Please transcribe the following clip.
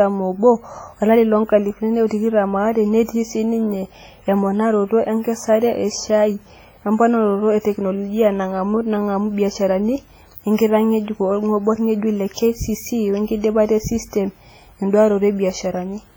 obo olari loonkalifuni are o tikitam aare netii sininye emonaroto enkesare e shaai, emponarot e teknoloji naangamu naangamu ibiasharani, enkitangejuk olgob ngejuk le KCC wenkidipa e sistem eduaaroto o biasharani.